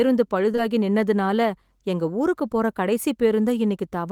பேருந்து பழுதாகி நின்னதுனால எங்க ஊருக்குப் போற கடைசி பேருந்த இன்னிக்கு தவற